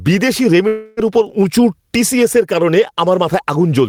বিদেশী রেমিট্যান্সের উপর উঁচু টিসিএসের কারণে আমার মাথায় আগুন